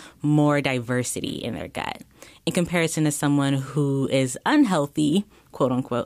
more diversity in their gut in comparison to someone who is unhealthy, quote unquote